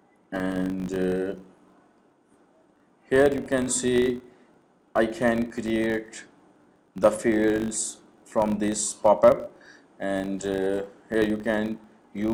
and uh, here you can see I can create the fields from this pop-up and uh, here you can